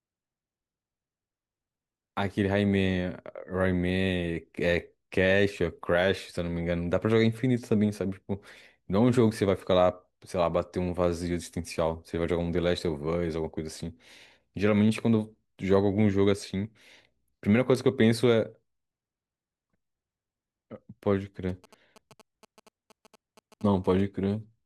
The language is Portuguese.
Aquele Rayman, Rayman, é Cash, é Crash, se eu não me engano. Dá pra jogar infinito também, sabe? Tipo, não é um jogo que você vai ficar lá, sei lá, bater um vazio existencial. Você vai jogar um The Last of Us, alguma coisa assim. Geralmente, quando eu jogo algum jogo assim, a primeira coisa que eu penso é, pode crer. Não, pode crer.